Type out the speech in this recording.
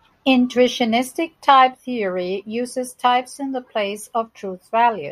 Intuitionistic type theory uses types in the place of truth values.